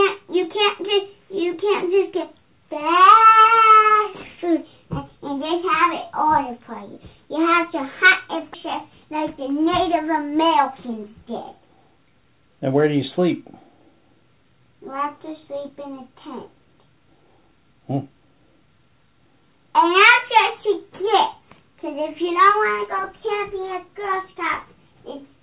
can't, you can't just, you can't just get bad have it all for you. You have to hunt and yourself like the Native Americans did. And where do you sleep? You have to sleep in a tent. Hmm. And that's what you get. Because if you don't want to go camping at Girl Scouts, then,